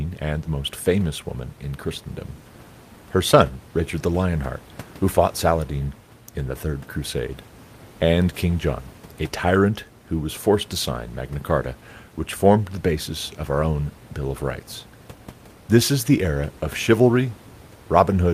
and the most famous woman in Christendom. Her son, Richard the Lionheart, who fought Saladin in the Third Crusade, and King John, a tyrant who was forced to sign Magna Carta, which formed the basis of our own Bill of Rights. This is the era of chivalry, Robin Hood,